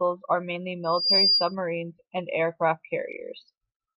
are mainly military submarines, and aircraft carriers.